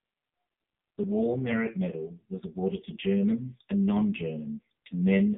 The War Merit Medal was awarded to Germans and non-Germans, to men